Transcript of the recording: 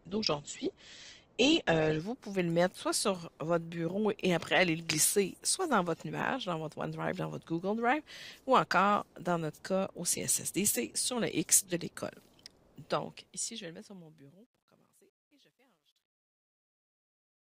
d'aujourd'hui. Et euh, vous pouvez le mettre soit sur votre bureau et après aller le glisser, soit dans votre nuage, dans votre OneDrive, dans votre Google Drive, ou encore, dans notre cas, au CSSDC, sur le X de l'école. Donc, ici, je vais le mettre sur mon bureau pour commencer et je fais enregistrer.